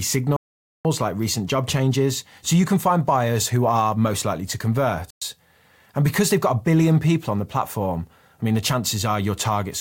signals like recent job changes, so you can find buyers who are most likely to convert. And because they've got a billion people on the platform, I mean, the chances are your targets